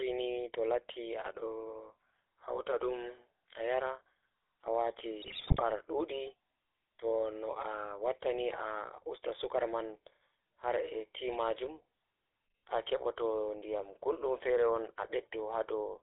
miɗo waɗa njamaaji ngal e dow ɗiɗi ngal, mi waɗataa waawi waɗude waɗi ɗiɗo ngal ngam njiddaade fiyaangu ngal. Njimaaji oɗɗo njiddaade ngam ɗum njiddaade rewɓe ngal. Miɗo waɗataa